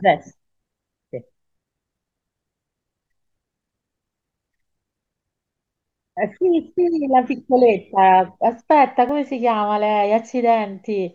Rajesh. Sì. Eh, sì, sì, la piccoletta. Aspetta, come si chiama lei? Accidenti.